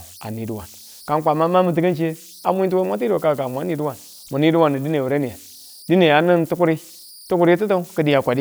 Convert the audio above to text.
ani duwang, kwama mamin ti̱kangchiye a mwintuwe mwanti duwe kakkukang mwa ni duwan muni duwannu dine wure niye dine a nin ti̱kuri ti̱kurititu kidiya kwadi